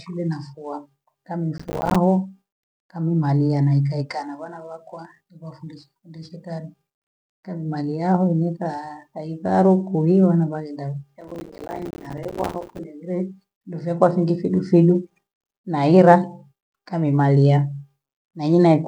nafua, kama ni suawa, kama mi maria naeka eka na wanawakwa, nibhafundishe fundishe kuwa kaimali yao, ni kwaa kwaibalu, kuliwa na balendaku, kwaivyo dhelani nalebwa huku ninii, Nisha kuwafundisha jinsi ili nahila, kanimaliya, nainywa